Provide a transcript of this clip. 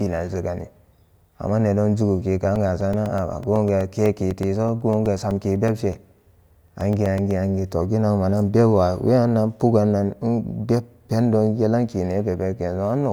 nbinan jegani amma dedon juga kekaanga asaran a'a gonga keketeso samke bebke angi angi angi genang manan beb wa weyan pugan pendon yelan ke ne be beb keenso an nog